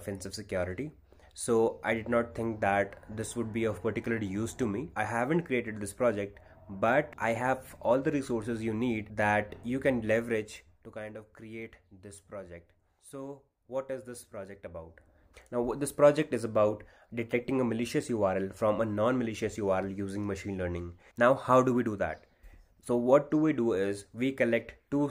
offensive security so I did not think that this would be of particular use to me. I haven't created this project but I have all the resources you need that you can leverage to kind of create this project. So what is this project about? Now this project is about detecting a malicious URL from a non-malicious URL using machine learning. Now how do we do that? So what do we do is we collect two